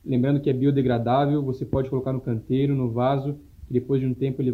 Lembrando que é biodegradável, você pode colocar no canteiro, no vaso, que depois de um tempo ele